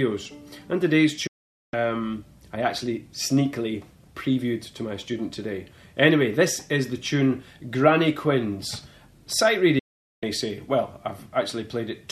videos. And today's tune um, I actually sneakily previewed to my student today. Anyway, this is the tune Granny Quinn's. Sight reading, may say. Well, I've actually played it